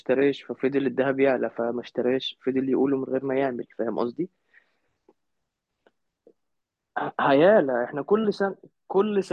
اشتريش ففضل الذهب يعلى فما اشتريش فضل يقوله من غير ما يعمل فاهم قصدي؟ ه- هيعلى احنا كل سنة كل